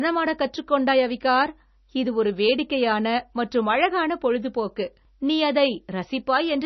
நடனமாடக் கற்றுக்கொண்டாய், அவிகார்! இது ஒரு வேடிக்கையான மற்றும் அழகான பொழுதுபோக்கு, நீ அதை ரசிப்பாய் என்று